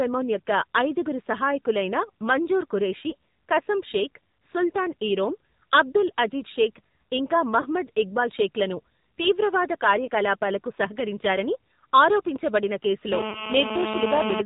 మెమన్ యొక్క ఐదుగురు సహాయకులైన మంజూర్ ఖురేషీ, కసమ్ షేక్, సుల్తాన్ ఈ రోమ్, అబ్దుల్ అజీజ్ షేక్ ఇంకా మహ్మద్ ఇక్బాల్ షేక్లను తీవ్రవాద కార్యకలాపాలకు సహకరించారని ఆరోపించబడిన కేసులో, నిర్దోషులుగా విడుదల